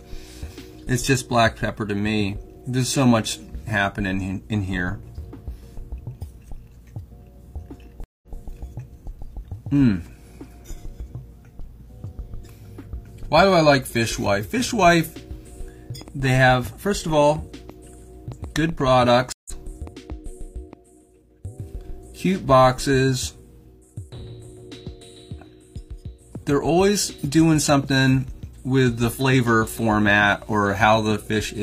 it's just black pepper to me. There's so much happening in, here. Mmm. Why do I like Fishwife? Fishwife, they have, first of all, good products, cute boxes. They're always doing something with the flavor format or how the fish